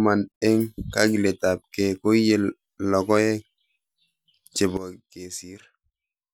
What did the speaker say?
eng kakiletapkei koiyei logoek che bo kesir